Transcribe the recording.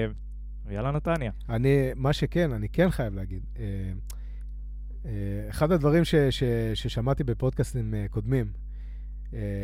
ויאללה נתניה. אני, מה שכן, אני כן חייב להגיד, אחד הדברים ש, ש, ששמעתי בפודקאסטים קודמים,